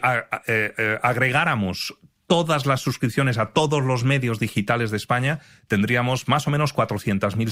eh, agregáramos todas las suscripciones a todos los medios digitales de España, tendríamos más o menos 400.000